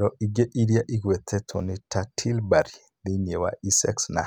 ingĩ irĩa igwetetwo nĩ ta Tilbury thĩinĩ wa Essex, na